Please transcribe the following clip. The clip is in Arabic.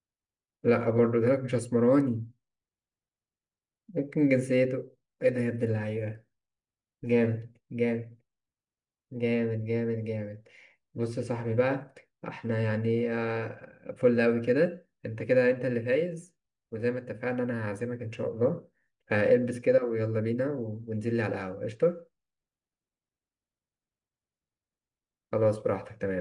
لأ برضه ده مش أسمراني ممكن جنسيته إيه ده يا ابن اللعيبة جامد جامد جامد جامد جامد بص يا صاحبي بقى احنا يعني آه، فل أوي كده انت كده انت اللي فايز وزي ما اتفقنا انا هعزمك ان شاء الله فالبس كده ويلا بينا و- وننزل لي على القهوة قشطة خلاص براحتك تمام